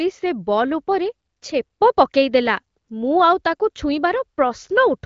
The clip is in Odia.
ସେ ବଲ୍ ଉପରେ ଛେପ ପକେଇଦେଲା । ମୁଁ ଆଉ ତା'କୁ ଛୁଇଁବାର ପ୍ରଶ୍ନ